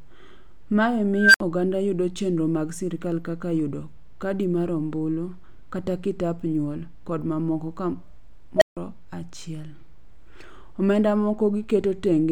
Mae oganda yudo chenro mag sirkal kaka yudo kadi mar ombulu kata kitap nyuol kod mamoko kamoro achiel. Omenda moko giketo tenge